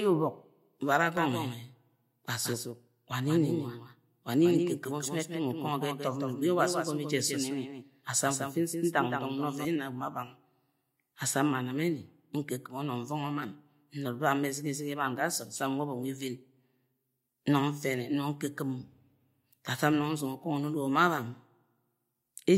yẹ ubọk ma ubaru gọng mẹ kpasuk wea nẹ ḿ n-ula. ula nẹ nin. nkukumo da san nfu fi ndang dong mfi nsamg ọvẹn nam ma bam da sam ma nẹmẹni nkukumo numg nuọngọ momn nunud ba bẹ. Zizigi mann ga soud da sam nuọb muu even mung ndino numkukumo da sam mung nzungọ ukọngo̱ nonobo ma. Bam